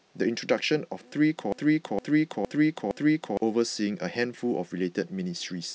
the introduction of three overseeing a handful of related ministries